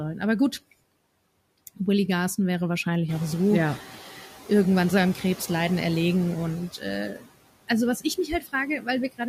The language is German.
sollen. Aber gut, Willy Garson wäre wahrscheinlich auch so ja. irgendwann seinem Krebsleiden erlegen und äh, also was ich mich halt frage, weil wir gerade